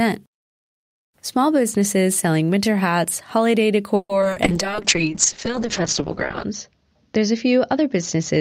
event. Small businesses selling winter hats, holiday decor, and dog treats fill the festival grounds. There's a few other businesses